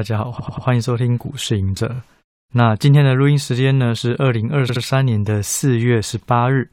家好，欢迎收听《股市赢者》。那今天的录音时间呢是二零二三年的四月十八日。